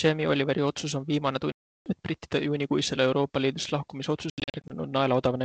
Jamie Oliveri otsus on viimane et brittide juunikuisele Eroopa Liidust lahkumise otsusele järgnenud naela